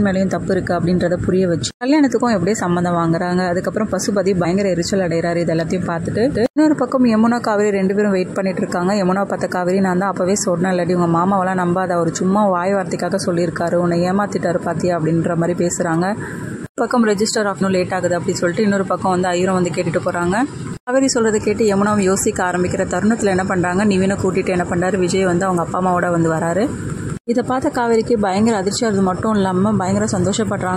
மேலேயும் தப்பு இருக்குது அப்படின்றத புரிய வச்சு கல்யாணத்துக்கும் எப்படியே சம்மந்தம் வாங்குறாங்க அதுக்கப்புறம் பசுபதி பயங்கர எரிச்சல் அடைகிறாரு இது எல்லாத்தையும் பார்த்துட்டு இன்னொரு பக்கம் யமுனா காவேரி ரெண்டு பேரும் வெயிட் பண்ணிட்டு இருக்காங்க யமுனா பார்த்த காவிரி நான் தான் அப்போவே சொன்னேன் இல்லாடி உங்கள் மாமாவெல்லாம் நம்பாத அவர் சும்மா வாய் வார்த்தைக்காக சொல்லியிருக்காரு உன்னை ஏமாத்திட்டாரு பார்த்தியா அப்படின்ற மாதிரி பேசுகிறாங்க பக்கம் ரெஜிஸ்டர் இன்னும் லேட் ஆகுது அப்படின்னு சொல்லிட்டு இன்னொரு பக்கம் வந்து ஐயரும் வந்து கேட்டுட்டு போகிறாங்க காவேரி சொல்கிறத கேட்டு யமுனாவும் யோசிக்க ஆரம்பிக்கிற தருணத்தில் என்ன பண்ணுறாங்க நிவினை கூட்டிகிட்டு என்ன பண்ணுறாரு விஜய் வந்து அவங்க அப்பா அம்மாவோட வந்து வராரு இதை பார்த்த காவேரிக்கு பயங்கர அதிர்ச்சியாக இருந்தது மட்டும் இல்லாமல் பயங்கர சந்தோஷப்படுறாங்க